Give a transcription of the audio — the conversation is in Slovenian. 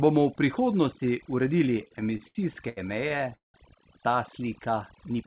bomo v prihodnosti uredili emisijske meje, ta slika ni